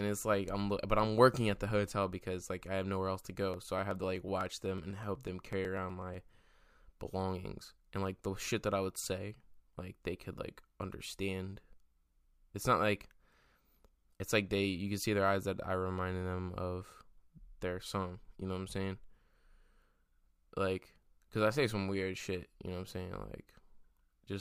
and it's like I'm, lo- but I'm working at the hotel because like I have nowhere else to go, so I have to like watch them and help them carry around my belongings and like the shit that I would say like they could like understand. It's not like it's like they you can see their eyes that I reminded them of their song. You know what I'm saying? Like, cause I say some weird shit. You know what I'm saying? Like,